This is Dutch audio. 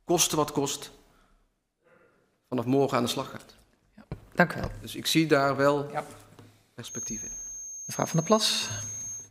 koste wat kost, vanaf morgen aan de slag gaat. Ja, dank u wel. Dus ik zie daar wel ja. perspectief in. Mevrouw van der Plas.